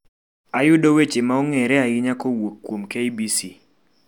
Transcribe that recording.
Ayudo weche ma ong'ere ahinya kowuok kuom kbc